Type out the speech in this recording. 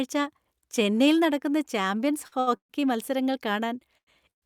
ചെന്നൈയിൽ നടക്കുന്ന champions hockey മത്സരങ്ങൾ കാണാൻ